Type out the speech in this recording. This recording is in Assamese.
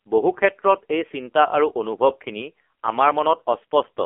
বহুক্ষেত্ৰত এই চিন্তা আৰু অনুভৱখিনি আমাৰ মনত অস্পষ্ট